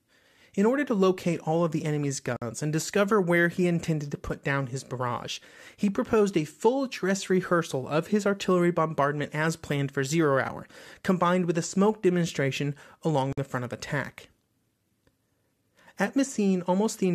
in order to locate all of the enemy's guns and discover where he intended to put down his barrage. He proposed a full dress rehearsal of his artillery bombardment as planned for zero hour, combined with a smoke demonstration along the front of attack. At Messines, almost the